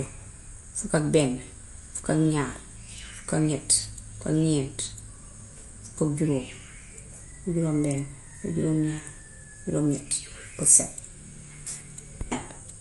fukki waxtook benn fukk ak ñaar, fukk ak ñett, fukk ak ñeent, fukk ak juróom, juróom benn, juróom ñaar, juróom ñett bët set.